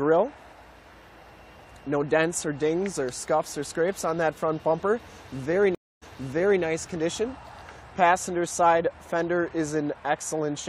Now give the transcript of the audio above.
grille. No dents or dings or scuffs or scrapes on that front bumper. Very nice condition. Passenger side fender is in excellent